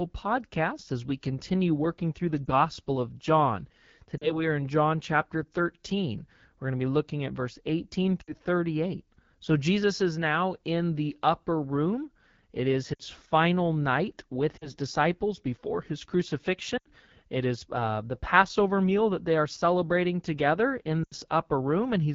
podcast as we continue working through the Gospel of John. Today we are in John chapter 13. We're going to be looking at verse 18 through 38. So Jesus is now in the upper room. It is his final night with disciples before his crucifixion. It is uh, the Passover meal that they are celebrating together in this upper room, and he's